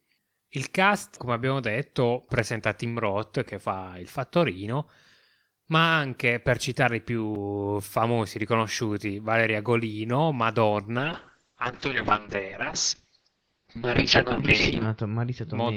Il cast, come abbiamo detto, presenta Tim Roth che fa il fattorino, ma anche, per citare i più famosi, riconosciuti, Valeria Golino, Madonna, Antonio Banderas, Marisa ah, Tomei, Marisa Tomei,